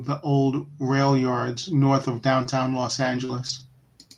the old railyards north of Downtown Los Angeles.